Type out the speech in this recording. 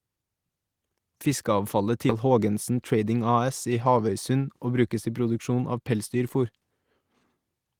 Fiskeavfallet tilhørte Haagensen Trading AS i Havøysund, og brukes i produksjon av pelsdyrfor.